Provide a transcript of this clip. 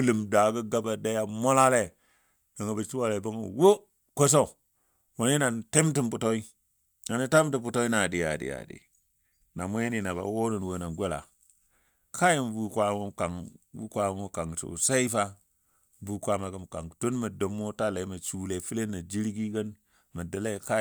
fələm daagɔ gaba ɗaya dangən mʊlale nəngɔ bə suwale bəngɔ wo ko sɔ wʊni na nə tamtən bʊtɔi na dɨ a dɨ a dɨ na mweni na ba wɔnən wo na gola kai n buu kwaama gəm kang, buu kwaama gəm kang sosai fa, buu kwaama gəm kang tun mə dou motale mə sule fəlen nən jirgi gən mə doule kai